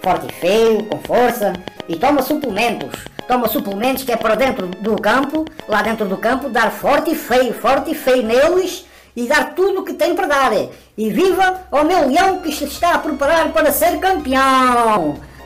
forte e feio, com força e toma suplementos. Toma suplementos que é para dentro do campo, lá dentro do campo, dar forte e feio, forte e feio neles e dar tudo o que tem para dar. E viva o meu leão que se está a preparar para ser campeão!